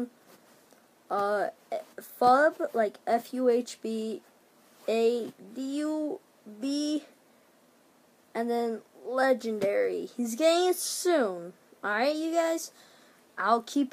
Uh, Fub, like F U H B A D U B, and then Legendary. He's getting it soon. Alright, you guys? I'll keep